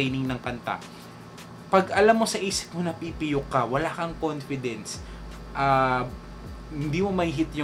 training ng kanta. Pag alam mo sa isip mo na pipiyok ka, wala kang confidence, uh, hindi mo may hit